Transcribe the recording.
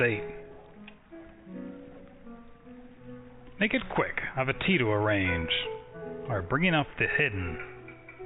estate? Make it quick. I have a tea to arrange. Or right, bringing up the hidden.